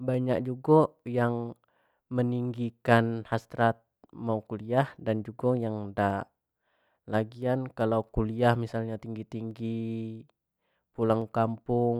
banyak juga yang meninggikan hasrat mau kuliah dan juga yang udah lagian kalau kuliah misalnya tinggi-tinggi pulang kampung